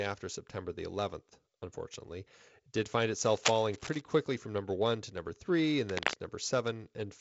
after September the 11th unfortunately. It did find itself falling pretty quickly from number one to number three, and then to number seven, and